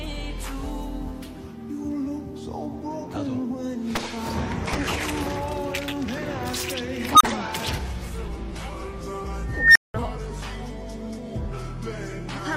살아